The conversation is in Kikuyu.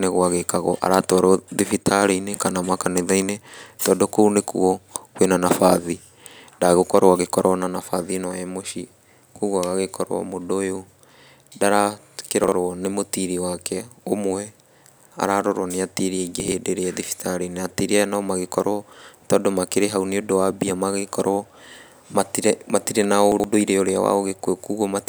gwa gĩkagwo , aratwarwo thibitarĩ-inĩ kana makanitha-inĩ, tondũ kũu nĩkwo kwĩna nabathi , ndagũkorwo ena nabathi ĩno e mũciĩ, kũgwo ĩgakorwo mũndũ ũyũ ndarakĩrorwo nĩ mũtiri wake ũmwe, ararorwo nĩ atiri aingĩ hĩndĩ ĩrĩa e thibitarĩ , na atiri aya no makorwo makĩrĩ hau nĩ ũndũ wa mbia magagĩkorwo matirĩ na ũndũire ũrĩa wa ũgĩkũyũ, kũgwo